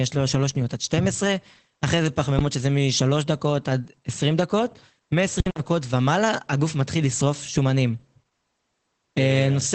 מ-3 שניות עד 12, אחרי זה פחמימות שזה מ-3 דקות עד 20 דקות, מ-20 דקות ומעלה הגוף מתחיל לשרוף שומנים. אה, נושא